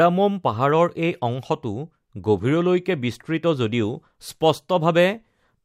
cardamom পাহাৰৰ এই অংশটো গভীৰলৈকে বিস্তৃত যদিও স্পষ্টভাৱে